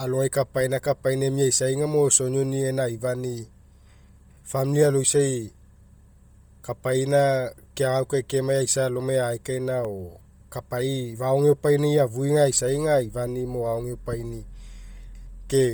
alogau kapaina kapauno emai aisa agamo isonioni gaina aifani'i, famili aloisai kapaina keagaukae kemai aisa alomai kapaina aekaina o kapai'i faogeopani'i afui aga oisai aga aifani'i mo aogepani'i ke